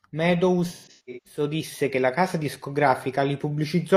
Meadows stesso disse che la casa discografica li pubblicizzò